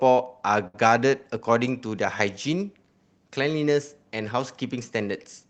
are according to their hygiene cleanliness and housekeeping standards